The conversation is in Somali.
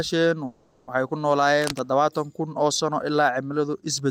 awoowayaasheen waxay ku noolaayeen tadhawatan kun oo sano ilaa cimiladu is